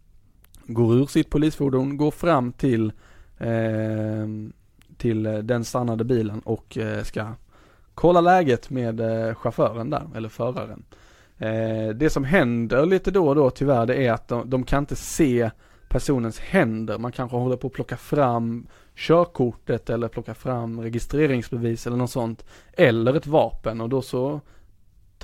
går ur sitt polisfordon, går fram till eh, till eh, den stannade bilen och eh, ska kolla läget med eh, chauffören där, eller föraren. Det som händer lite då och då tyvärr det är att de, de kan inte se personens händer. Man kanske håller på att plocka fram körkortet eller plocka fram registreringsbevis eller något sånt. Eller ett vapen och då så